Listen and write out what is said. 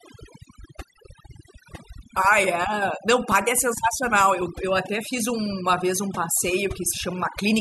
Ah, é. Não, pádel é sensacional. Eu, eu até fiz um- uma vez um passeio que se chama uma clínica